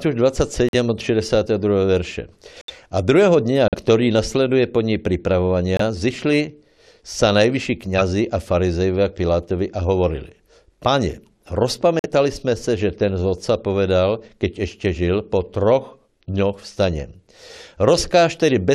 Matúš 27 od 62. verše. A druhého dňa, ktorý nasleduje po ní pripravovania, zišli sa najvyšší kňazi a farizejovia a Pilátovi a hovorili, Pane, rozpamätali sme sa, že ten zvodca povedal, keď ešte žil, po troch dňoch vstanem. Rozkáž tedy